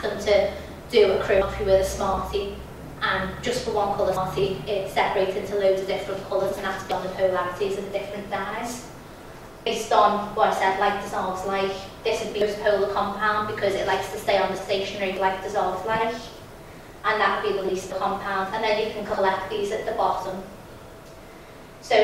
them to do a chromatography with a Smartie and just for one colour Smartie it separates into loads of different colours and that's based on the polarities of the different dyes based on what I said, like dissolves like, this would be most polar compound because it likes to stay on the stationary like dissolves like, and that would be the least compound, and then you can collect these at the bottom. So